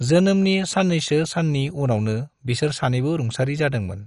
जोनोमनि सान्नैसो सान्नि उनावनो बिसोर सानैबो रुंसारि जादोंमोन।